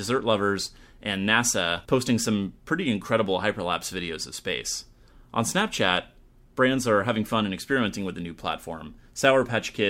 dessert lovers, and NASA posting some pretty incredible hyperlapse videos of space. On Snapchat, brands are having fun and experimenting with the new platform. Sour Patch Kids